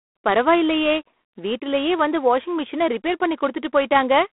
பரவாயில்லையே. வீட்டிலேயே வந்து வாஷிங்மெஷினை ரிப்பேர் பண்ணி கொடுத்துட்டு போயிட்டாங்க.